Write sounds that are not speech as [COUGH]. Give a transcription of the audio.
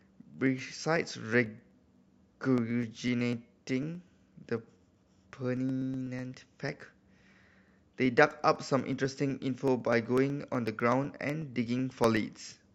besides [UNINTELLIGIBLE] the [UNINTELLIGIBLE] fact they dug up some interesting info by going on the ground and digging for leads